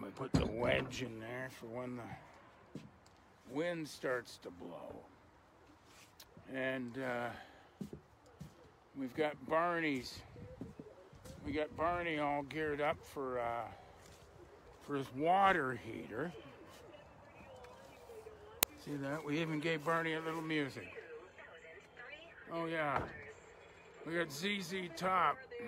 we put the wedge in there for when the wind starts to blow. And uh, we've got Barney's. We got Barney all geared up for uh, for his water heater. See that? We even gave Bernie a little music. Oh, yeah. We got ZZ Top